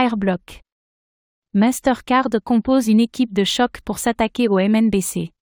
Fireblock. Mastercard compose une équipe de choc pour s'attaquer au MNBC.